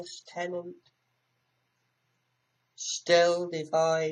tenant. Still devoid